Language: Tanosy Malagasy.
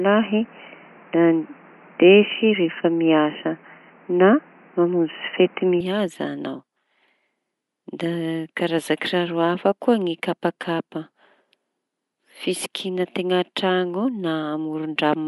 lehilahy da ndesy rehefa miasa na mamonjy fety mihaja añao. Da karaza kiraro hafa koa ny kapakapa fisikiña teña an-traño na amoron-dranomasiña.